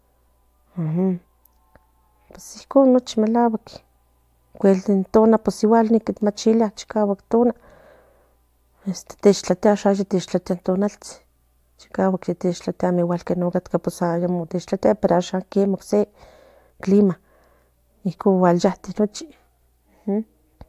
pues icon melacuatl ocuel den nen tonal macholia nen tonal nen tlatia in tonaltsin ashan ocse clima